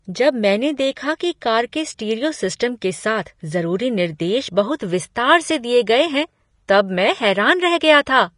जब मैंने देखा कि कार के स्टीरियो सिस्टम के साथ जरूरी निर्देश बहुत विस्तार से दिये गए हैं तब मैं हैरान रह गया था।